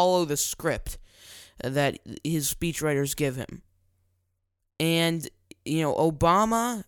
the script that his speechwriters give him. And you know, Obama